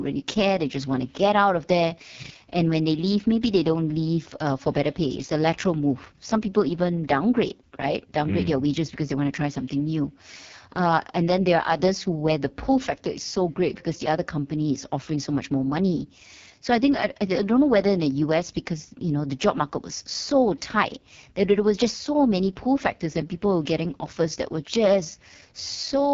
really care. They just want to get out of there. And when they leave, maybe they don't leave uh, for better pay. It's a lateral move. Some people even downgrade, right? Downgrade mm. their wages because they want to try something new. Uh, and then there are others who where the pull factor is so great because the other company is offering so much more money. So I think I, I, don't know whether in the US because you know the job market was so tight that there was just so many pull factors and people were getting offers that were were just so